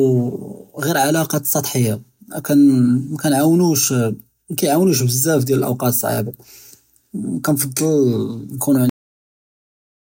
כַּיַבְקָאוּ אה ג'יר עֲלַאקַּאת סַטְחִיַּה אה כַן מַכְּנַעְוּנוּש כַּיַעְוּנוּש בְּזַאף דִיַאל אֶלְאוּקָאת אֶסְصְعֻבָּה וּאה כַנְפַדִּל יְקוּן עַנְדִי